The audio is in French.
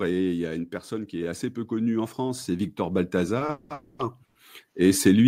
et il y a une personne qui est assez peu connue en France, c'est Victor Balthazar. Et c'est lui